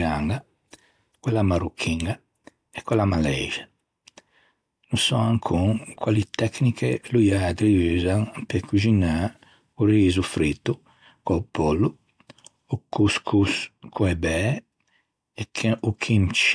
coreaña, quella marocchiña e quella maleixe. No sò ancon quali tecniche loiatri usan pe coxinâ o riso frito, o pollo, o couscous co-e bæ o kimchi